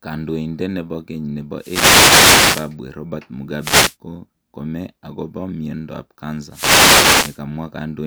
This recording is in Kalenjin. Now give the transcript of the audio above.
Kandoindet nekibo keny nebo emet ab Zimbabwe Robert Mugabe ko komee akoba miondo ab kanza, ne kamwa Kandoindet